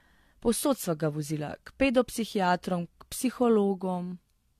Povsod sva ga vozila, k pedopsihiatrom, k psihologom ...